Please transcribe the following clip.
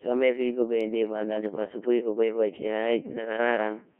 Chomei biik kobendii banda ne bo subui koboibochi heait nekararan.